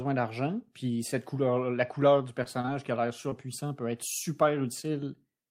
d'argent, puis cette couleur, la couleur du personnage qui a l'air surpuissant peut être super utile